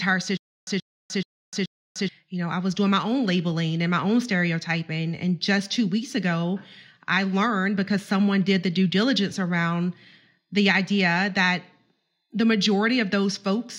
entire you know, I was doing my own labeling and my own stereotyping. And just two weeks ago, I learned because someone did the due diligence around the idea that the majority of those folks